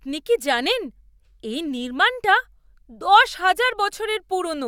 আপনি কি জানেন, এই নির্মাণটা দশহাজার বছরের পুরনো!